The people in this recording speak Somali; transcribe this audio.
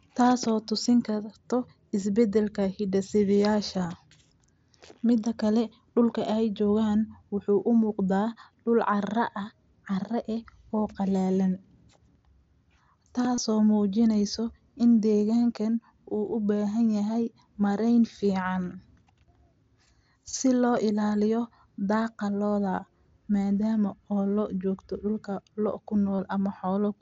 Taaso tusin ka to isbeddelka hiddesidayaasha. Mida kale dhulke ay joogaan wuxuu u muuqdaa dhul carra ah carre ah oo qalaalan. Taasoo muujinayso in deegaankan uu u beehaniyahay marayn fiican. Si loo ilaaliyo daaqa loodha, meedama oo loo joogto dhulka loo kunool ama xoolo